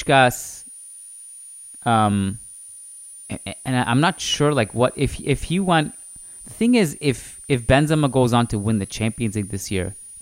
Puskas, um, and, I'm not sure like what if if he won. The thing is, if if Benzema goes on to win the Champions League this year,